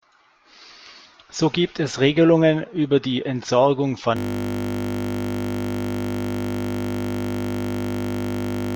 So gibt es Regelungen über die Entsorgung von